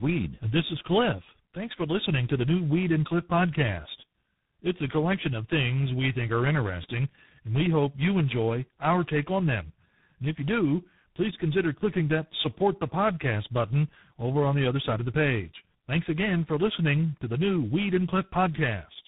Weed. And this is Cliff. Thanks for listening to the new Weed and Cliff podcast. It's a collection of things we think are interesting, and we hope you enjoy our take on them. And if you do, please consider clicking that support the podcast button over on the other side of the page. Thanks again for listening to the new Weed and Cliff podcast.